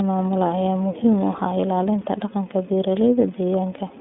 maamulaan ayaa muhiim u ah ilaalinta dhaqanka beeralayda deegaanka.